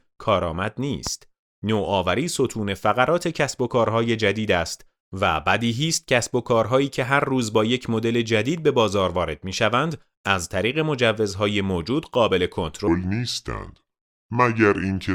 کارآمد نیست. نوآوری ستون فقرات کسب و کارهای جدید است و بدیهی است کسب و کارهایی که هر روز با یک مدل جدید به بازار وارد می شوند از طریق مجوزهای موجود قابل کنترل نیستند مگر اینکه